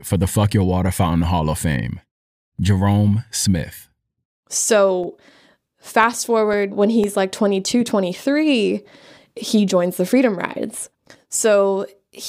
for the Fuck Your Water Fountain Hall of Fame, Jerome Smith. So, fast forward when he's like 22, 23, he joins the Freedom Rides. So, he